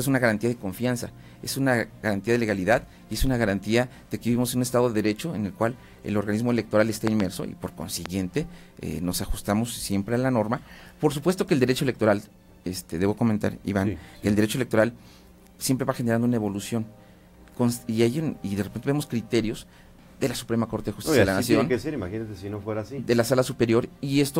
es una garantía de confianza, es una garantía de legalidad y es una garantía de que vivimos en un Estado de Derecho en el cual el organismo electoral está inmerso y por consiguiente eh, nos ajustamos siempre a la norma. Por supuesto que el derecho electoral, este, debo comentar, Iván, el derecho electoral siempre va generando una evolución y, y de repente vemos criterios de la Suprema Corte de Justicia de la Nación. si no fuera así. De la Sala Superior y esto